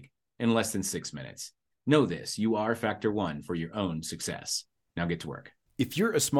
in less than six minutes. Know this you are factor one for your own success. Now get to work. If you're a small